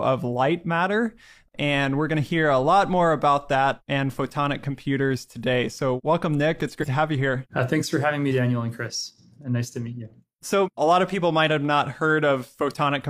of Lightmatter. And we're going to hear a lot more about that and photonic computers today. So, welcome, Nick. It's to have you here. Uh, thanks for having me, Daniel and Chris. And nice to meet you. So, a lot of people might have not heard of photonic